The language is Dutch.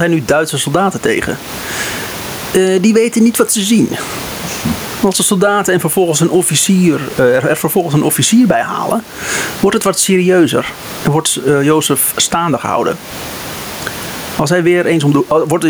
hij nu Duitse soldaten tegen. Eh, die weten niet wat ze zien. Als de soldaten en vervolgens een officier, uh, er, vervolgens een officier bij halen, wordt het wat serieuzer en wordt uh, Jozef staande gehouden. Als hij weer eens om de, wordt